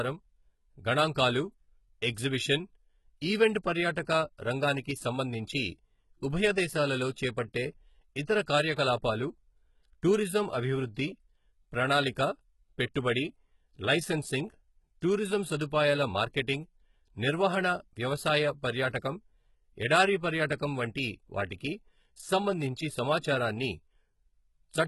గణాంకాలు, exhibition, event పర్యాటక రంగానికి సంబంధించి ఉభయదేశాలలో చేపట్టే ఇతర కార్యకలాపాలు, టూరిజం అభివృద్ధి, ప్రణాళక, పెట్టుబడి, లైసెన్సింగ్, టూరిజం సదుపాయాల మార్కెటింగ్, నిర్వహణ, వ్యవసాయ పర్యాటకం, ఎడారి పర్యాటకం వంటి వాటికి సంబంధించి సమాచారాన్ని,